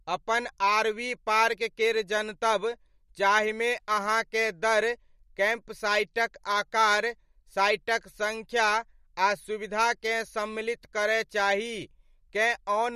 अपन RV park केर जनतब, जाहिमे अहाँकेँ दर, कैम्पसाइटक आकार, साइटक सङ्ख्या, आ सुविधाकेँ सम्मिलित करय चाही, केँ